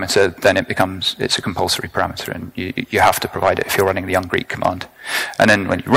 parameter, then it becomes, it's a compulsory parameter, and you, you have to provide it if you're running the ungreet command. And then when you